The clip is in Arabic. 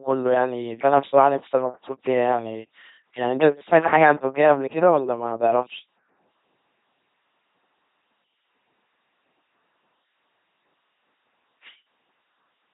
كله يعني فأنا بصراحة نفسي أروح تركيا يعني يعني أنت سمعت حاجة عن تركيا قبل كده ولا ما تعرفش؟